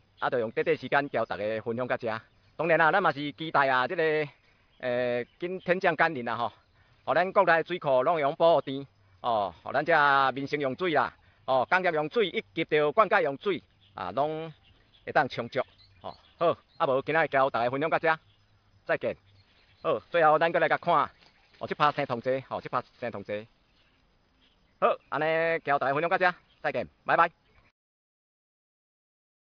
啊，着用短短时间交大家分享到遮。当然啊，咱嘛是期待啊，这个诶，跟天降甘霖啊吼，互咱国内水库拢用保乌甜哦，互咱遮民生用水啦，哦，工业用水以及着灌溉用水啊，拢会当充足哦。好，啊无，今仔会交大家分享到遮，再见。好，最后咱阁来甲看哦，即拍生同齐哦，即拍生同齐。好，安尼交大家分享到这，再见，拜拜。